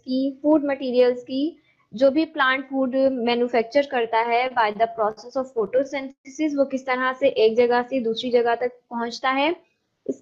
ki food materials ki जो भी plant food manufacture करता है by the process of photosynthesis वो किस तरह से एक जगह से दूसरी जगह तक पहुंचता है इसके